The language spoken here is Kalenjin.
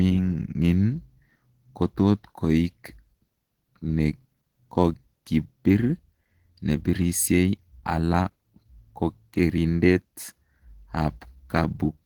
neming'in kotot koik nekokibir, nebirisie ala kokerindet ab